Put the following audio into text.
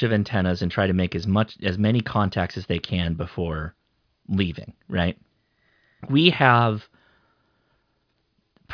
of antennas and try to make as much as many contacts as they can before leaving, right? We have